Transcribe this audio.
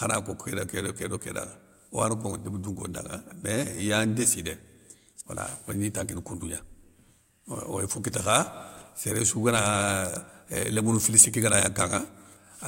Khano ko kéda kédo kédo kéda, owa ne konŋo déb dounko danŋa, mé iya ndéssidéne wala ogni taanguini koundou gna, oy fo kite kha, séréssou gana éeuuhh lémounou fili siki ganagni kan ŋa,